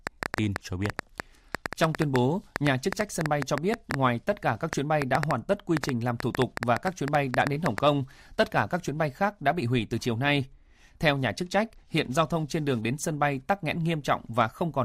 Tin cho biết. Trong tuyên bố, nhà chức trách sân bay cho biết ngoài tất cả các chuyến bay đã hoàn tất quy trình làm thủ tục và các chuyến bay đã đến Hồng Kông, tất cả các chuyến bay khác đã bị hủy từ chiều nay. Theo nhà chức trách, hiện giao thông trên đường đến sân bay tắc nghẽn nghiêm trọng và không còn